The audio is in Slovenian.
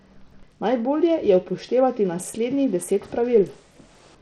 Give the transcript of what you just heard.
Najbolje je upoštevati naslednjih deset pravil.